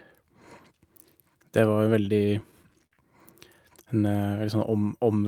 Det var jo veldig en veldig sånn om